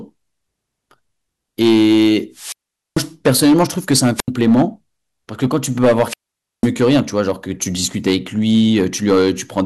Et personnellement, je trouve que c'est un complément. Parce que quand tu peux avoir que rien. Tu vois, genre que tu discutes avec lui, euh, tu, lui, euh, tu prends